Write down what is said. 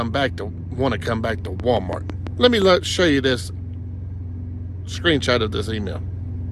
back to want to come back to Walmart. Let me let, show you this screenshot of this email.